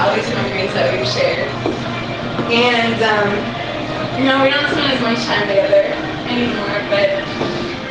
all these memories that we've shared. And, um, you know, we don't spend as much time together anymore, but